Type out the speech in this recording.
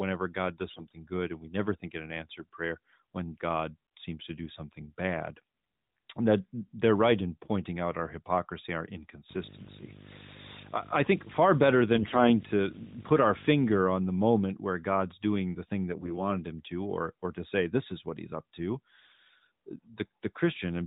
whenever God does something good, and we never think it an answered prayer when God seems to do something bad that they're right in pointing out our hypocrisy, our inconsistency. I think far better than trying to put our finger on the moment where God's doing the thing that we wanted him to, or or to say this is what he's up to. The, the Christian and